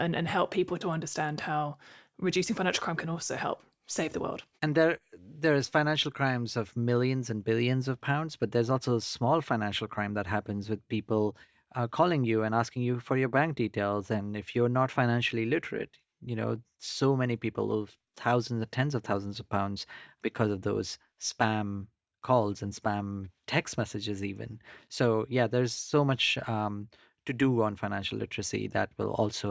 and, and help people to understand how reducing financial crime can also help save the world. And there there is financial crimes of millions and billions of pounds, but there's also a small financial crime that happens with people uh, calling you and asking you for your bank details, and if you're not financially literate, you know so many people lose thousands or tens of thousands of pounds because of those spam calls and spam text messages even so yeah there's so much um, to do on financial literacy that will also